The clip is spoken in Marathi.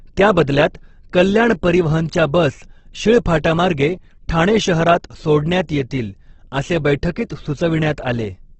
त्याबदल्यात कल्याण परिवहनच्या बस शिळफाटामार्गे ठाणे शहरात सोडण्यात येतील, असे बैठकीत सुचविण्यात आले.